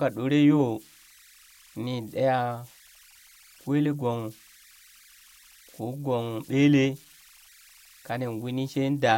ɗoree yoo, ni deha kwele gong ƙoo gong bele kanin winee shee da